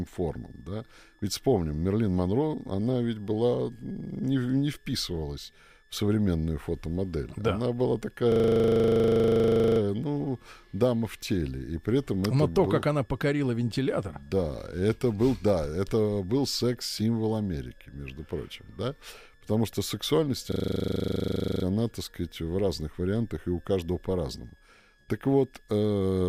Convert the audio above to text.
формам, да. Ведь вспомним, Мерлин Монро, она ведь была, не, не вписывалась в современную фотомодель. Да. Она была такая, ну, дама в теле. И при этом это Но то, был... как она покорила вентилятор. Да, это был, да, это был секс-символ Америки, между прочим, да. Потому что сексуальность, она, так сказать, в разных вариантах и у каждого по-разному. Так вот, э,